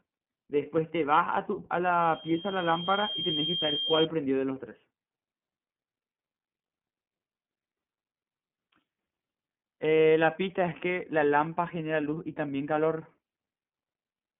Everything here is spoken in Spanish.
Después te vas a, tu, a la pieza, a la lámpara y tenés que saber cuál prendió de los tres. Eh, la pista es que la lámpara genera luz y también calor.